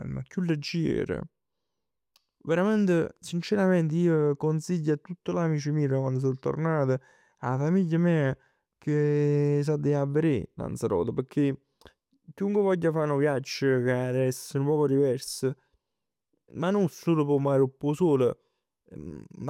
chiù leggier. Veramente, sinceramente ij consiglio a tutt l'amici meje da quann so tornato, 'a famiglia meja che se l'adda ji a verè Lanzarote, pecchè chiunque voglia fa nu viaggio che adda essere nu poc divers, ma nun sul p' 'o mare e p' 'o sole, ma